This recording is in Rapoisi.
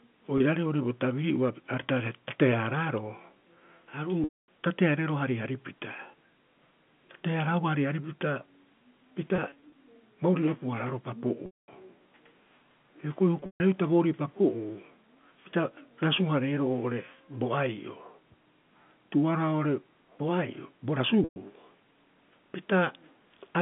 oiraarei oo'ore bo tabiri'ua aareei ta tate- haaraaroo, aru tate- hareeroo hariharipita. Tate- haaraauba hariharipita pita boorire opu- haaraaroo papo'uu. Hioko huku- hareeuta boorire papo'uu pita rasu- hareeroo oo'ore bo ai'oo. Tu'uoaroha oo'ore bo ai'o bo rasubuu, pita